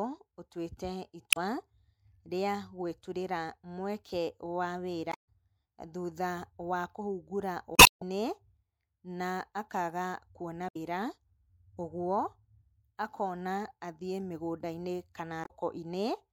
ũtwĩte itwa rĩa gwĩturĩra mweke wa wĩra, thutha wa kũhungũra wabici-inĩ, na akaga kuona wĩra, ũguo akona athiĩ mĩgũnda-inĩ kana thoko-inĩ,